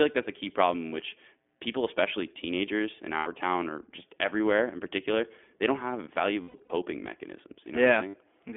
like that's a key problem which people, especially teenagers in our town or just everywhere in particular, they don't have valuable coping mechanisms. You know yeah,